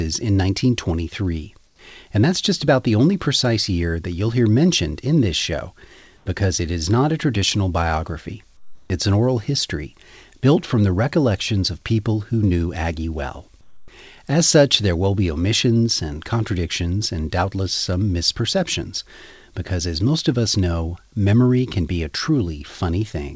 in 1923. And that's just about the only precise year that you'll hear mentioned in this show, because it is not a traditional biography. It's an oral history built from the recollections of people who knew Aggie well. As such, there will be omissions and contradictions and doubtless some misperceptions, because as most of us know, memory can be a truly funny thing.